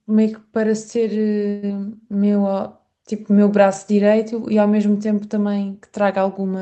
meio que para ser eh, meu, ó, tipo, meu braço direito e ao mesmo tempo também que traga